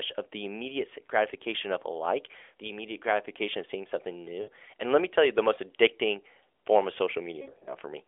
of the immediate gratification of a like, the immediate gratification of seeing something new. And let me tell you the most addicting form of social media right now for me